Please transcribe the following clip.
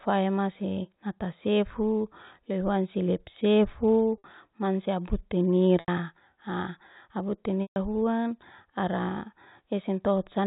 ufaya masek mata sefu loy huan silip sefu mansia abute nir ebute nira huan ara esen tohut